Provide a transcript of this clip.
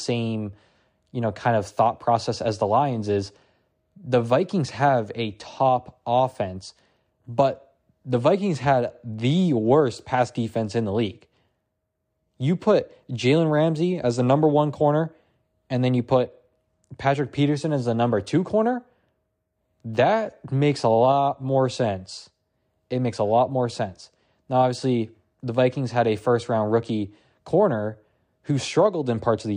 same, you know, kind of thought process as the Lions is the Vikings have a top offense, but the Vikings had the worst pass defense in the league. You put Jalen Ramsey as the number one corner, and then you put Patrick Peterson as the number two corner. That makes a lot more sense. It makes a lot more sense. Now, obviously, the Vikings had a first round rookie corner who struggled in parts of the